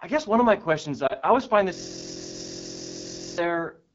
I guess one of my questions, I, I always find this there,